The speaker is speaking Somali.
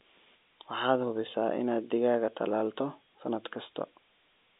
Waxaad hubisa inaad digaaga tallaalto sannad kasta.